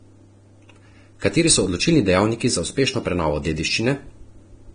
Kateri so odločilni dejavniki za uspešno prenovo dediščine?